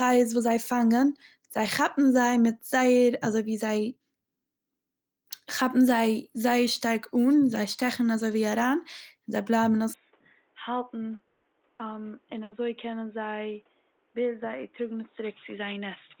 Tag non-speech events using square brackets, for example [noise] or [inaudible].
חיות וואס זיי פאנגען, זיי כאפן זיי מיט זייער אזוי ווי זיי, כאפן זיי זייער שטארק אן זיי שטעכן אזוי ווי אריין זיי בלייבן עס האלטן [hesitation] און אזוי קענען זיי... ביז זיי טראגן עס צוריק צו זייער נעסט ווי זיי